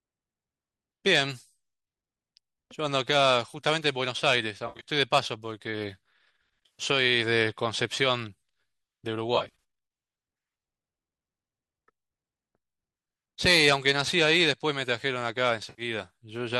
Bien, yo ando acá justamente en Buenos Aires, aunque estoy de paso porque soy de Concepción, de Uruguay. Sí, aunque nací ahí, después me trajeron acá enseguida. Yo ya